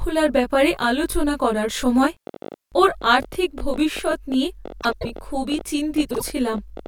খোলার ব্যাপারে আলোচনা করার সময় ওর আর্থিক ভবিষ্যৎ নিয়ে আমি খুবই চিন্তিত ছিলাম।